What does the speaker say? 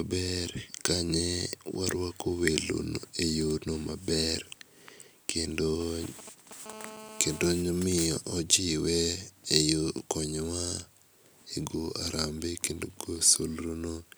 ber ka ne warwkao welo no e yoo no maber kendo ne omiye e yo konyo wa e go harambe kendo kowo solro no